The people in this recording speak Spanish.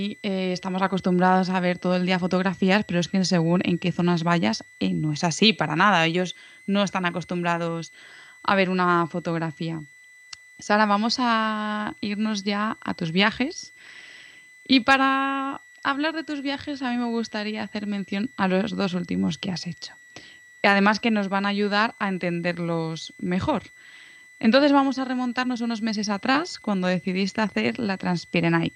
eh, estamos acostumbrados a ver todo el día fotografías, pero es que según en qué zonas vayas, eh, no es así para nada. Ellos no están acostumbrados a ver una fotografía. Sara, vamos a irnos ya a tus viajes. Y para hablar de tus viajes, a mí me gustaría hacer mención a los dos últimos que has hecho. además que nos van a ayudar a entenderlos mejor. Entonces vamos a remontarnos unos meses atrás cuando decidiste hacer la Transpirenaica.